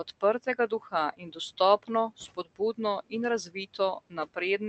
Odprtega duha in dostopno, spodbudno in razvito, napredno